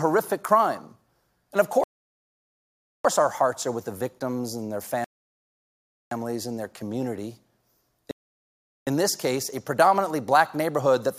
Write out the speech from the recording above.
horrific crime. And of course, our hearts are with the victims and their families and their community. In this case, a predominantly black neighborhood that the